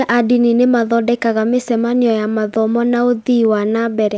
a ndini nĩ mathondekaga mĩcemanio ya mathomo na ũthii wan a mbere.